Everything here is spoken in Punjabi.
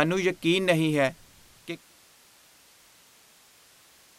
ਸਾਨੂੰ ਯਕੀਨ ਨਹੀਂ ਹੈ ਕਿ ਕੀ ਤੁਸੀਂ ਇਸ ਕਰਜ਼ੇ ਦਾ ਲੰਬੇ ਸਮੇਂ